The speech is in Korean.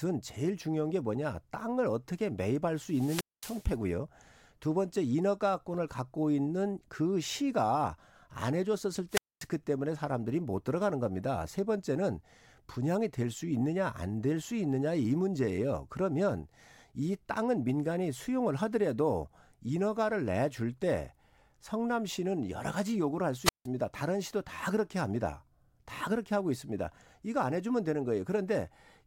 제일 중요한 게 뭐냐? 땅을 어떻게 매입할 수 성패고요. 두 번째 인허가권을 갖고 있는 그 시가 안 해줬었을 리스크 때문에 사람들이 못 들어가는 겁니다. 세 번째는 분양이 될 수 있느냐 안 될 수 있느냐 이 문제예요. 그러면 이 땅은 민간이 수용을 하더라도 인허가를 내줄 때 성남시는 여러 가지 요구를 할 수 있습니다. 다른 시도 다 그렇게 합니다. 다 그렇게 하고 있습니다. 이거 안 해주면 되는 거예요. 그런데